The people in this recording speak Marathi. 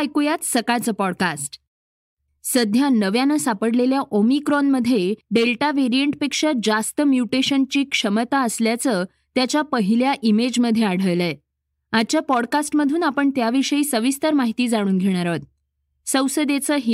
ऐकूयात सकाळचं पॉडकास्ट सध्या नव्यानं सापडलेल्या ओमिक्रॉनमध्ये डेल्टा व्हेरियंटपेक्षा जास्त म्युटेशनची क्षमता असल्याचं त्याच्या पहिल्या इमेजमध्ये आढळलंय आजच्या पॉडकास्टमधून आपण त्याविषयी सविस्तर माहिती जाणून घेणार आहोत संसदेचं